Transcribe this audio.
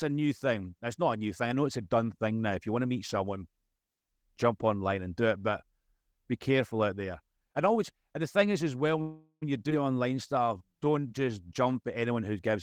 a new thing. It's not a new thing. I know it's a done thing now. If you want to meet someone, jump online and do it. But be careful out there. And always, and the thing is, as well, when you're doing the online stuff, don't just jump at anyone who gives